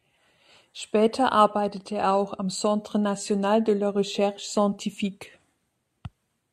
Später arbeitete er auch am Centre national de la recherche scientifique.